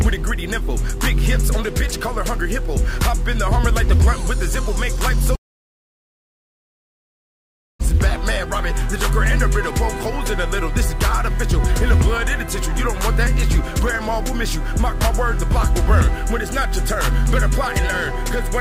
with a gritty nipple. Big hips on the bitch, call her hungry hippo. Hop in the Hummer like the blunt with the zipple. Make life so This is Batman, Robin, the Joker and the Riddle. Poke holes in a little. This is God official. In the blood, in the tissue. You don't want that issue. Grandma will miss you. Mock my word, the block will burn. When it's not your turn, better plot and learn. Cause when